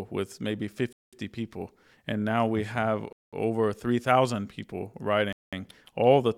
with maybe 50 people. And now we have over 3,000 people writing all the